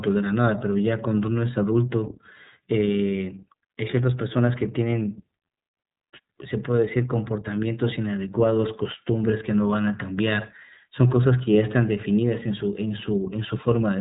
tolera nada, pero ya cuando uno es adulto eh, hay ciertas personas que tienen se puede decir, comportamientos inadecuados, costumbres que no van a cambiar. Son cosas que ya están definidas en su, en su, en su forma de